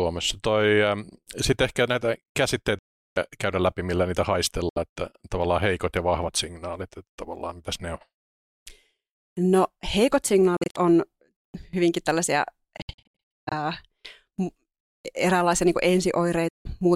Suomessa. Ähm, Sitten ehkä näitä käsitteitä käydä läpi, millä niitä haistella, että tavallaan heikot ja vahvat signaalit, että tavallaan mitäs ne on? No heikot signaalit on hyvinkin tällaisia ää, äh, eräänlaisia niin ensioireita,